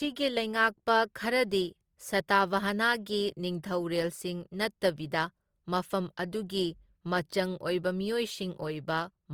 ꯂꯩꯉꯥꯛꯄ ꯈꯔꯗꯤ ꯁꯇꯚꯥꯍꯥꯅꯒꯤ ꯅꯤꯡꯊꯧꯔꯦꯜꯁꯤꯡ ꯅꯠꯇꯕꯤꯗ ꯃꯐꯝ ꯑꯗꯨꯒꯤ ꯃꯆꯪ ꯑꯣꯏꯕ ꯃꯤꯑꯣꯏꯁꯤꯡ ꯑꯣꯏꯕ